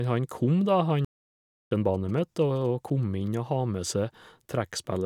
han kom, da, han søskenbarnet mitt, da, og kom inn og ha med seg trekkspellet